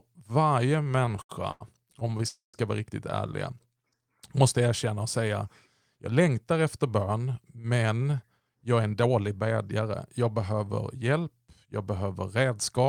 Varje människa, om vi ska vara riktigt ärliga, måste erkänna och säga jag längtar efter bön, men jag är en dålig bedjare. Jag behöver hjälp, jag behöver redskap,